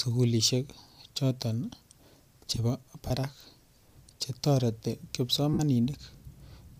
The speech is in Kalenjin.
sugulisiek choton chebo barak, chetoreti kipsomaninik